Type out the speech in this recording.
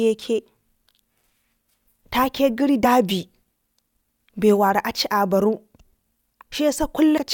benyeke take gɘri dabe be wara aci a baru shiyasa lnkekacin